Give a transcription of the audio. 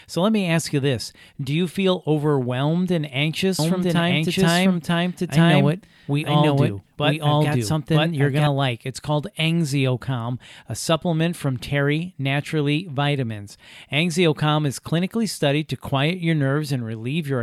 So let me ask you this Do you feel overwhelmed and anxious from time to time? I know it, we all do but I've got something you're going to like. It's called AnxioCalm, a supplement from Terry Naturally Vitamins. AnxioCalm is clinically studied to quiet your nerves and relieve your